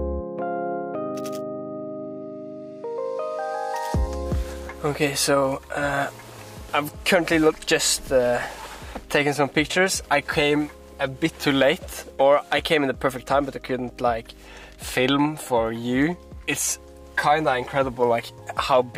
Okay, so uh, I'm currently just uh, taking some pictures. I came a bit too late, or I came in the perfect time, but I couldn't like film for you. It's kinda incredible like how